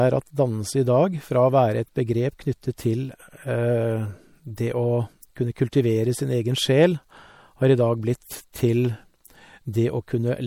er at dannelse i dag, fra å være et begrep knyttet til det å kunne kultivere sin egen sjel, har i dag blitt til det å kunne